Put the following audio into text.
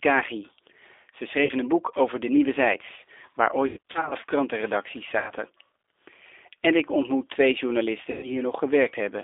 Kagi. Ze schreven een boek over de Nieuwe Zijds, waar ooit twaalf krantenredacties zaten. En ik ontmoet twee journalisten hier nog gewerkt hebben,